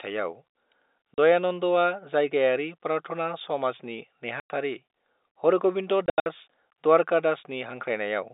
मायथाइयाव, दयानन्दआ जायगायारि प्रार्थना समाजनि नेहाथारि हरग'विंद दास द्वारकादासनि हांख्रायनायाव